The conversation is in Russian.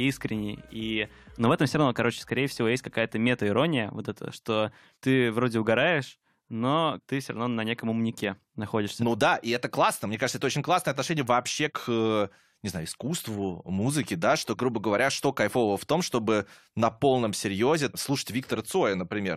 искренний. И... Но в этом все равно, короче, скорее всего, есть какая-то мета-ирония, вот это, что ты вроде угораешь, но ты все равно на неком умнике находишься. Ну да, и это классно. Мне кажется, это очень классное отношение вообще к э, не знаю, искусству, музыке, да, что, грубо говоря, что кайфового в том, чтобы на полном серьезе слушать Виктора Цоя, например,